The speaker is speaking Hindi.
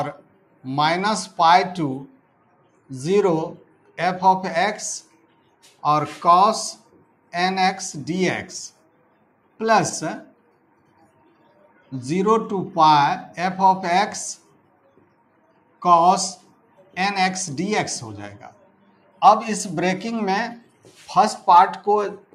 minus pi to zero f of x और cos N x d x plus zero to pi f of x cos N x d x हो जाएगा अब इस ब्रेकिंग में फर्स्ट पार्ट को